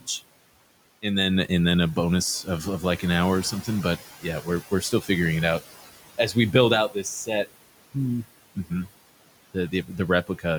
each and then and then a bonus of, of like an hour or something but yeah we're we're still figuring it out as we build out this set mm. mm-hmm the, the the replica of